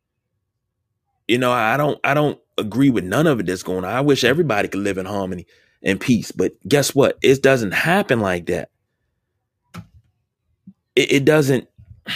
You know, I don't I don't agree with none of it that's going on. I wish everybody could live in harmony and peace, but guess what? It doesn't happen like that. It, it doesn't